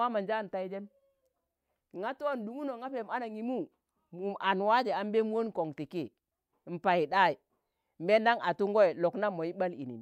waa monjaan taijem, nga to nɗunguno na peem anangimu mum an waje an peem won kon ki, npaiɗai, mbeendan atungoi lok nam mo yi ɓal inim